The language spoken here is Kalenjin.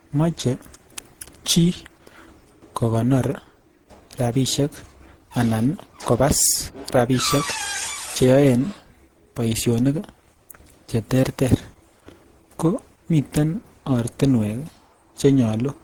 moche chii kokonor rabishek anakobas rabishek cheyoe boishonik cheterter ko miten ortinwek chenyolu